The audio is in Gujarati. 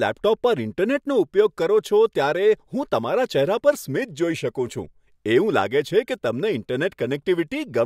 લેપટોપ પર ઇન્ટરનેટનો ઉપયોગ કરો છો ત્યારે હું તમારા ચહેરા પર સ્મિત જોઈ શકું છું. એવું લાગે છે કે તમને ઇન્ટરનેટ કનેક્ટિવિટી